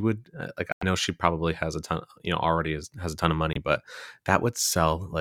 would uh, like know she probably has a ton you know already is, has a ton of money but that would sell like